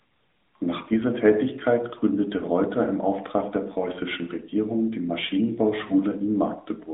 Nach dieser Tätigkeit gründete Reuter im Auftrag der preußischen Regierung die Maschinenbauschule in Magdeburg.